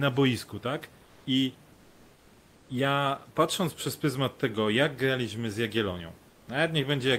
na boisku, tak? I ja patrząc przez pryzmat tego, jak graliśmy z Jagielonią, nawet niech będzie jak